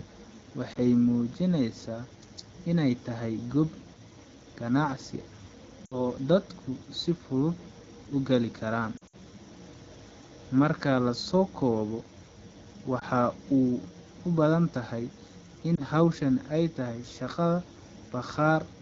waxay muujinaysaa in ay tahay gob ganacsi oo dadku si fudud u gali karaan. Marka la soo koobo:Waxa u badan tahay in hawshan ay tahay shaqada bakhaar